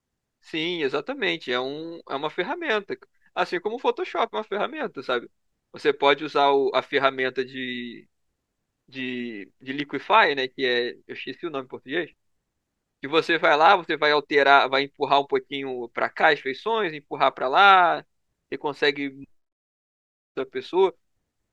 sim, exatamente. É um, é uma ferramenta. Assim como o Photoshop é uma ferramenta, sabe? Você pode usar o- a ferramenta de, de, de Liquify, né? Que é, eu esqueci o nome em português. Que você vai lá, você vai alterar, vai empurrar um pouquinho para cá as feições, empurrar para lá. Você consegue da pessoa.